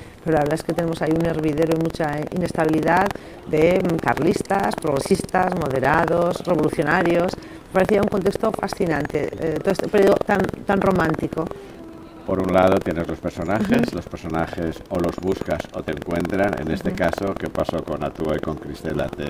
pero la verdad es que tenemos ahí un hervidero y mucha eh, inestabilidad de mm, carlistas, progresistas, moderados, revolucionarios. Me parecía un contexto fascinante, eh, todo este periodo tan, tan romántico por un lado tienes los personajes, los personajes o los buscas o te encuentran. En este caso, ¿qué pasó con Atúa y con Cristela? ¿Te